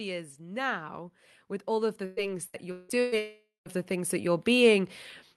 is now with all of the things that you're doing of the things that you're being.